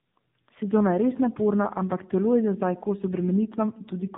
Sezona je res naporna, ampak telo je za zdaj kos obremenitvam, tudi